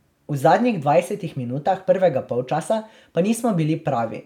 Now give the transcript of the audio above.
V zadnjih dvajsetih minutah prvega polčasa pa nismo bili pravi